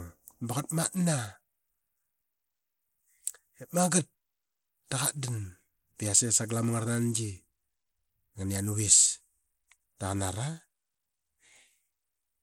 Ba qat matna dep magat da qat dan ba yase sagal ama ngrl nangi qin anavis da qat aqan ara,